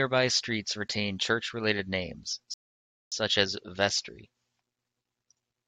nearby streets retain church-related names, such as Vestry.